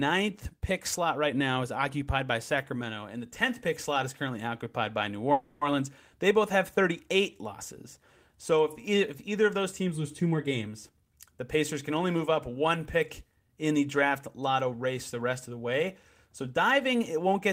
ninth pick slot right now is occupied by Sacramento, and the 10th pick slot is currently occupied by New Orleans. They both have 38 losses. So if, if either of those teams lose two more games, the Pacers can only move up one pick in the draft lotto race the rest of the way. So diving, it won't get